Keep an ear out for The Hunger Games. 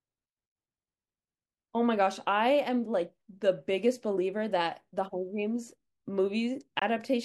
Oh my gosh, I am like the biggest believer that the Hunger Games movie adaptation